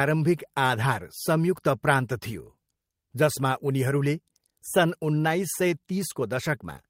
प्रारम्भिक आधार संयुक्त प्रान्त थियो, जसमा उनीहरूले सन् उन्नाइस सय तिसको दशकमा